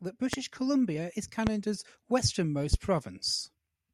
that British Columbia is Canada's westernmost province.